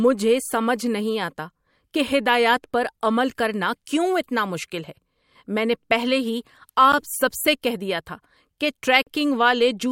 مجھے سمجھ نہیں آتا کہ ہدایات پر عمل کرنا کیوں اتنا مشکل ہے۔ میں نے پہلے ہی آپ سب سے کہہ دیا تھا کہ ٹریکنگ والے